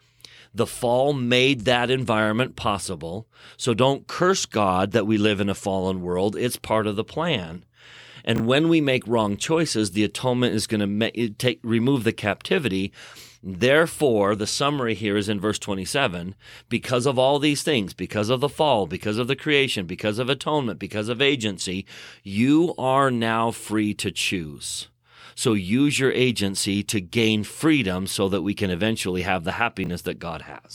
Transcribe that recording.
The fall made that environment possible. So don't curse God that we live in a fallen world. It's part of the plan. And when we make wrong choices, the atonement is going to take, remove the captivity. Therefore, the summary here is in verse 27 because of all these things, because of the fall, because of the creation, because of atonement, because of agency, you are now free to choose. So use your agency to gain freedom so that we can eventually have the happiness that God has.